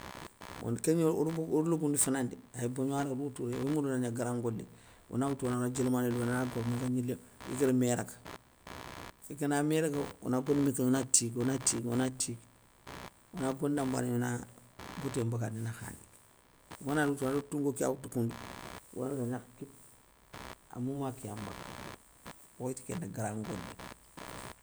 Od kégni od bogue od logoundou fanandé ay bégnouwara, od woutou oy moule ona gna gran ngoléŋa, ona woutou ona dji lamané lonéy, ona goro maga gnilé igara mé raga, igana mé raga, ona gondomé ké ona tigui ona tigui ona tigui, ona gonda mbané gna ona boté mbagandi nakhané ké, oganadougouta ona do toungo kéya woutou koundou, onadaga gnakh kip, amouma kéya mbaka, oy ti kénda gran ngolé,